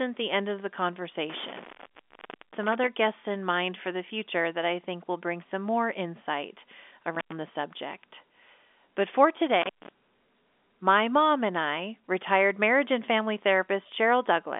isn't the end of the conversation. guests in mind for the future that I think will bring some more insight around the subject. But for today, my mom and I, retired marriage and family therapist Cheryl Douglas,